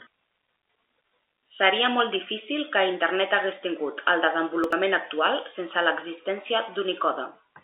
Seria molt difícil que Internet hagués tingut el desenvolupament actual sense l'existència d'Unicode.